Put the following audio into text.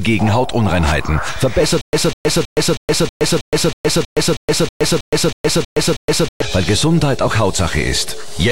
gegen Hautunreinheiten, verbessert weil Gesundheit auch Hautsache ist.